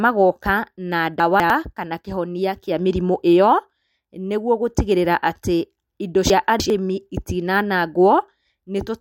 magoka na ndawa kana kĩhonia kĩa mĩrimũ ĩyo nĩguo gũtigĩrĩra atĩ indo cia arĩmi itinaanangwo nĩ